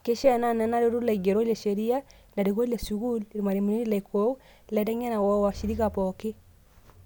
Keishaa na ena neretu loigerr sheria, ilarikok le sukuul, irmalimuni ilaikook, ilaiteng'enak owashirika pookin.